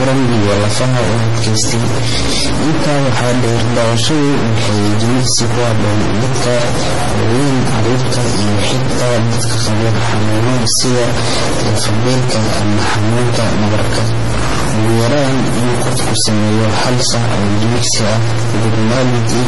furan iyo lafaha oo adkaystay. Intaa waxaa dheer, dabashadu waa jimicsi ku habboon dadka waaweyn, carruurta iyo xitaa dadka qaba xanuunno sida lafo-beelka ama xanuunka dhabarka. Ugu yaraan in qofku sameeyo hal saac oo jimicsi fudud maalintii,